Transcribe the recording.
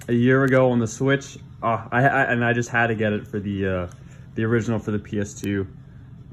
a year ago on the Switch, oh, I, I, and I just had to get it for the uh, the original for the PS2.